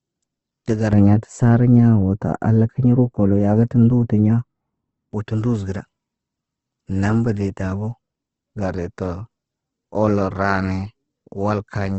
tə gariɲa, tə saariɲa woo tə al lakiɲ. Kiɲ rok kolo yaagətə nduutiɲa. Woo tu nduz gəda, naŋg be de taaboo. Lareto, oolo raane wal kanɟe,